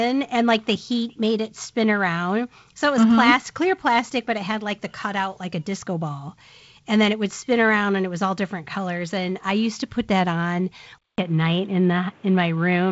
in and like the heat made it spin around. So it was uh-huh. plastic, clear plastic, but it had like the cutout like a disco ball. And then it would spin around and it was all different colors. And I used to put that on like at night in the in my room